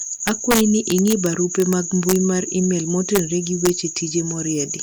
akwayi ni ing'i barupe mag mbui mar email motenore gi weche tije moriendi